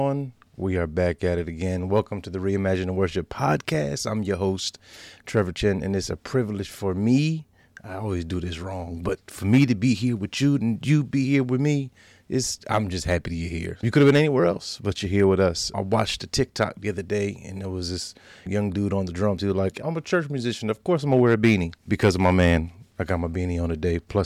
on? We are back at it again. Welcome to the Reimagining Worship podcast. I'm your host, Trevor Chin, and it's a privilege for me. I always do this wrong, but for me to be here with you and you be here with me, it's I'm just happy that you're here. You could have been anywhere else, but you're here with us. I watched a TikTok the other day, and there was this young dude on the drums. He was like, "I'm a church musician. Of course, I'm gonna wear a beanie because of my man. I got my beanie on today. Plus,